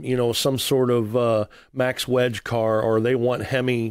you know some sort of uh, max wedge car, or they want Hemi,